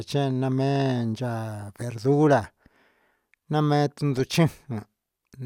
jucui cuhe ji chi un nun idea gunamee chindo candi